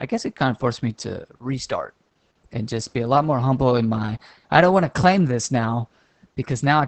I guess it kind of forced me to restart and just be a lot more humble in my, I don't want to claim this now because now I